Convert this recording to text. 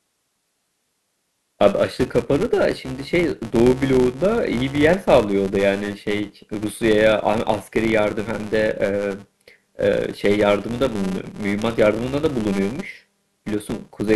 abi açlık kapalı da şimdi şey Doğu bloğunda iyi bir yer sağlıyor o da yani şey Rusya'ya a- askeri yardım hem de e, şey yardımı da bulunuyor. Mühimmat yardımında da bulunuyormuş. Biliyorsun Kuzey